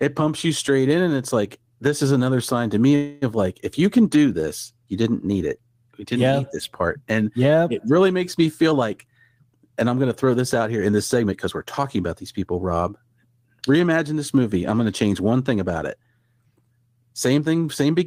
it pumps you straight in, and it's like this is another sign to me of like if you can do this, you didn't need it. We didn't yep. need this part, and yeah, it really makes me feel like. And I'm going to throw this out here in this segment because we're talking about these people, Rob. Reimagine this movie. I'm going to change one thing about it same thing, same